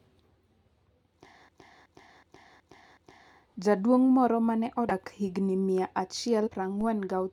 Jaduong' moro mane odak higni mia achiel prang'wen gi